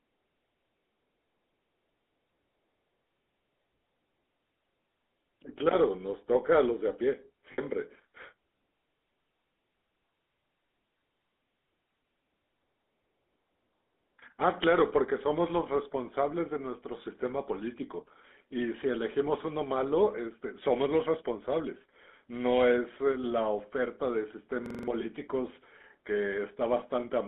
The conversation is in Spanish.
Claro, nos toca a los de a pie, siempre. Ah, claro, porque somos los responsables de nuestro sistema político. Y si elegimos uno malo, este, somos los responsables. No es eh, la oferta de sistemas políticos que está bastante